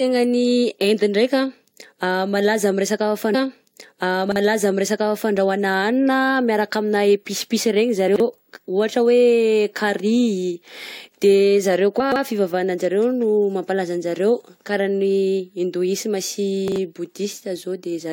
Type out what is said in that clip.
any Inde ndraika ah, malaza amin'ny resaka fandrahoàna hagnina miaraka amina episipisy regny zareo, ohatra hoe carry, de zareo koa fivavahana anjareo no mampalaza anjareo, karaha ny indoisma sy bodista zao de